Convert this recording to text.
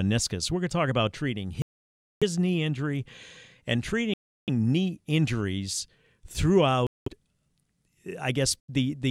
meniscus. We're going to talk about treating his knee injury and treating knee injuries throughout. I guess the, the